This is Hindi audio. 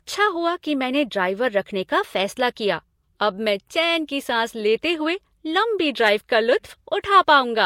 अच्छा हुआ कि मैंने ड्राइवर रखने का फैसला किया। अब मैं चैन की सांस लेते हुए लंबी ड्राइव का लुत्फ़ उठा पाऊँगा।